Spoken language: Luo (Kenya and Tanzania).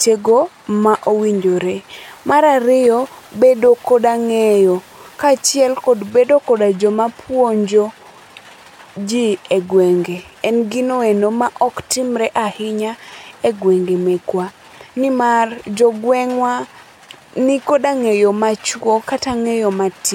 sechego ma owinjore. Mar ariyo, bedo koda ng'eyo kachiel koda bedo koda joma puonjo jii e gwenge en gino eno maok timre ahinya e gwenge mekwa nimar jo gweng'wa nimar jogwengwa nikod ng'eyo machuok kata niko angeyo matin